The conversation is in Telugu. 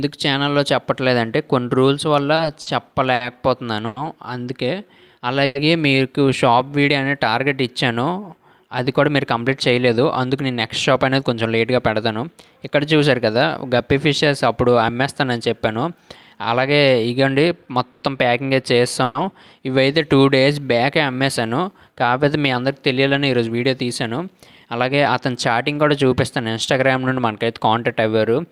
ఎందుకు ఛానల్లో చెప్పట్లేదంటే కొన్ని రూల్స్ వల్ల చెప్పలేకపోతున్నాను అందుకే అలాగే మీకు షాప్ వీడియో అనే టార్గెట్ ఇచ్చాను అది కూడా మీరు కంప్లీట్ చేయలేదు అందుకు నేను నెక్స్ట్ షాప్ అనేది కొంచెం లేట్గా పెడతాను ఇక్కడ చూశారు కదా గప్పి ఫిషెస్ అప్పుడు అమ్మేస్తానని చెప్పాను అలాగే ఇగండి మొత్తం ప్యాకింగ్ చేస్తాం ఇవైతే టూ డేస్ బ్యాకే అమ్మేశాను కాకపోతే మీ అందరికి తెలియాలని ఈరోజు వీడియో తీశాను అలాగే అతని చాటింగ్ కూడా చూపిస్తాను ఇన్స్టాగ్రామ్ నుండి మనకైతే కాంటాక్ట్ అయ్యారు